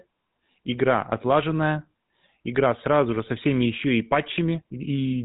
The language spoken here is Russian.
игра отлаженная, игра сразу же со всеми еще и патчами, и